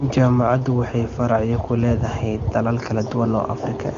Jaamacaddu waxay faracyo ku leedahay dalal kala duwan oo Afrika ah.